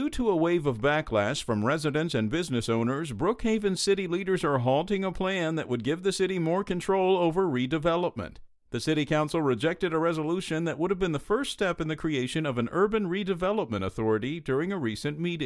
to a wave of backlash from residents and business owners, Brookhaven city leaders are halting a plan that would give the city more control over redevelopment. The City Council rejected a resolution that would have been the first step in the creation of an urban redevelopment authority during a recent meeting.